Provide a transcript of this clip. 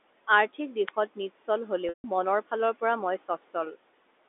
আৰ্থিক দিশত নিচ্ছল হলেও মনৰ ফালৰ পৰা মই স্বচ্ছল